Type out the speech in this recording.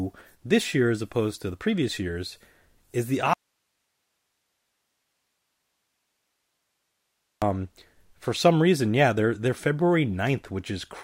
this year as opposed to the previous years, is the Um, for some reason, yeah, they're they're February 9th, which is